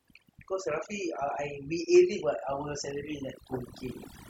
because roughly uh I we aiming our salary like two K